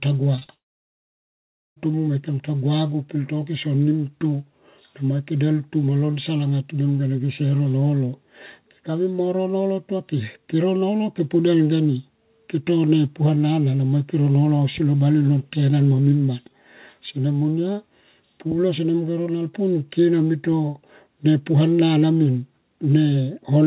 ta gua ke ta gua go peltoke son nimto kemse deltu lo nsal ano nolo. Kamui mo ro nolo tuake. Kero nolo ke po ele nge ni keto puana na ausi lo baleno tenan mo miman. Pulo sono mungo ne mo ro nal pun. Ne puana min ne hona